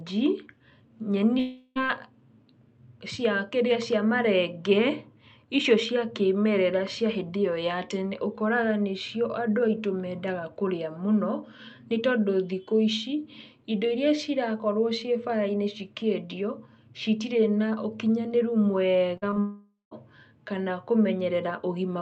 nyeni cia kĩrĩa marenge, icio cia kĩmerera cia hĩndĩ ĩyo ya tene, ũkoraga nĩcio andũ aitũ mendaga kũrĩa mũno, nĩ tondũ thikũ ici, indo iria cirakorwo ciĩ bara-inĩ cikĩendio, citirĩ na ũkinyanĩru mwega kana kũmenyerera ũgima